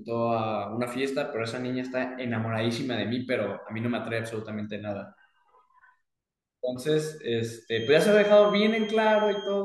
invitó a una fiesta, pero esa niña está enamoradísima de mí, pero a mí no me atrae absolutamente nada. Entonces, este, pues ya se ha dejado bien en claro y todo,